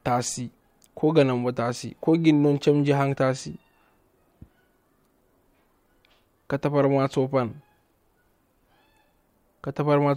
ta si, ko ga na bwa ta si, ko jirnakwa chanji ta si. Ƙatapar ma tsupani, ƙatapar ma